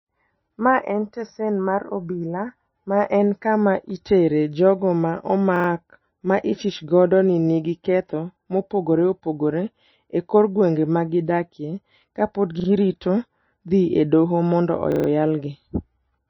Ma en tesen mar obila, ma en kama itere jogo ma omak ma ichich godo ni nigi ketho mopogore opogore ekor gwenge magidakie kapod girito dhi e doho mondo oyalgi.